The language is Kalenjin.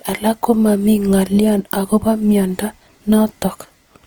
alak ko mami ng'alyo akopo miondo notok